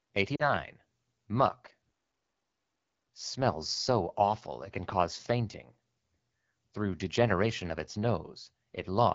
89. Muk. Smells so awful it can cause fainting. Through degeneration of its nose, it lost